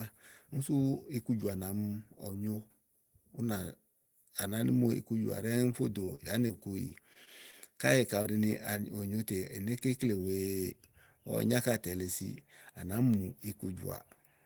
Núsú ikujɔ̀à nàmi ònyo, ú nà, à nàá nmu ikujɔ̀à ɖɛ́ɛ́ fo dò ánìkuyì. Káèè kayi ù ɖi ni ò nyo tè è nèé ke íkle wèeè, ɔwɔ nyo áka àtɛ̀ lèe siì, à nàáá mi mù ikujɔ̀àà